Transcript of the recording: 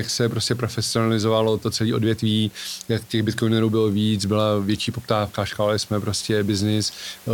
jak se prostě profesionalizovalo to celé odvětví, jak těch bitcoinerů bylo víc, byla větší poptávka, škálili jsme prostě business, eh,